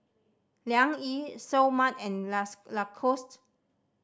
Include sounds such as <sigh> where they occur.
Liang Yi Seoul Mart and <unintelligible> Lacoste